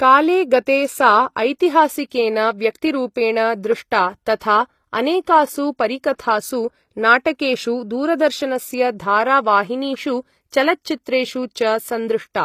काले गते सा ऐतिहासिकेन व्यक्तिरूपेण दृष्टा तथा अनेकासु परिकथासु, नाटकेषु, दूरदर्शनस्य धारावाहिनीषु, चलच्चित्रेषु च संदृष्टा।